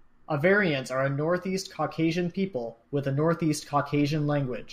Avarians are a Northeast Caucasian people with a Northeast Caucasian language.